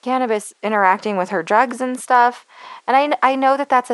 cannabis interacting with her drugs and stuff. And I I know that that's a